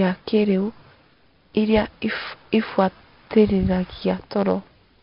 cia kĩrĩu irĩa ibuatĩrĩragia toro